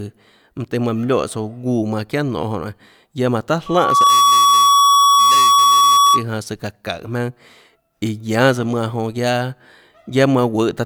mønâ tøhê manã lioè tsouã gúã manã çiánà nonê jonã nénå guiaã manã tahà jlánhà søã eínã lùã lùã leínã tsouã eínã lùã mønâ tøhê iã janã søã çaã çaùhå jmaønâ iã guiánâ tsøã manã jonã guiaâ guiaâ manã guøhå taã